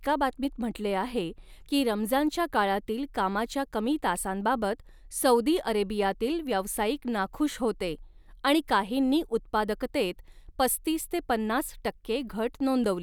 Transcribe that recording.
एका बातमीत म्हटले आहे की, रमजानच्या काळातील कामाच्या कमी तासांबाबत सौदी अरेबियातील व्यावसायिक नाखूष होते आणि काहींनी उत्पादकतेत पस्तीस ते पन्नास टक्के घट नोंदवली.